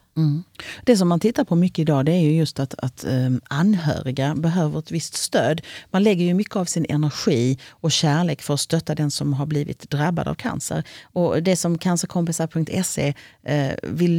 Mm. Det som man tittar på mycket idag det är ju just att, att um, anhöriga behöver ett visst stöd. Man lägger ju mycket av sin energi och kärlek för att stötta den som har blivit drabbad av cancer. Och det som cancerkompisar.se uh, eh, vill